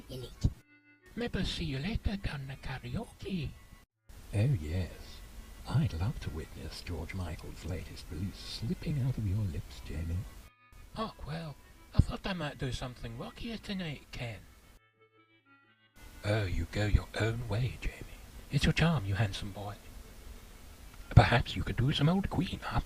you, Leek? Maybe see you later down the karaoke. Oh, yes. I'd love to witness George Michael's latest release slipping out of your lips, Jamie. oh, well. I thought I might do something rockier tonight, Ken. Oh, you go your own way, Jamie. It's your charm, you handsome boy. Perhaps you could do some old queen up